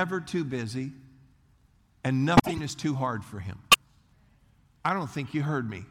too busy, and nothing is too hard for Him. I don't think you heard me.